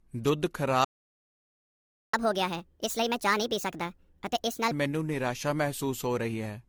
ਦੁੱਧ ਖਰਾਬ ਹੋ ਗਿਆ ਹੈ ਇਸ ਲਈ ਮੈਂ ਚਾਹ ਨਹੀਂ ਪੀ ਸਕਦਾ ਅਤੇ ਇਸ ਨਾਲ ਮੈਨੂੰ ਨਿਰਾਸ਼ਾ ਮਹਿਸੂਸ ਹੋ ਰਹੀ ਹੈ।